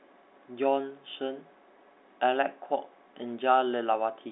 Bjorn Shen Alec Kuok and Jah Lelawati